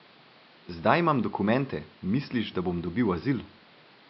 Zdaj imam dokumente, misliš, da bom dobil azil?